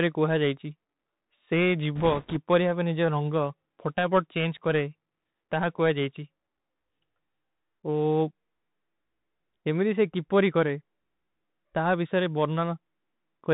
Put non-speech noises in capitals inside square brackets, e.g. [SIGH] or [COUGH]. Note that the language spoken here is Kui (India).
କୋହା ଜାଈଚୀ। ସେ ଜିବା କିପରୀ ଅବାଈଚ୍ଛଲା ରଂଗା ଫୋଟା ପଡ ଚେଂଜ କରେ ତହାଂ କୋହା ଜାଈଚୀ। [HESITATION] ଓ ଏମିଦୀ ସେ କିପରୀ କରେ ତହାଂ ଵିଶରେ ବରନା